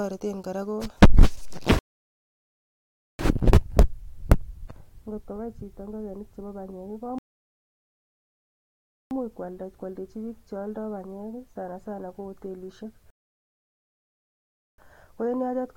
toreten kora konam ingokaik chebo panyek komuch koaldechin pik chealdoi panyek anan ko otelishek. Ko yok anyu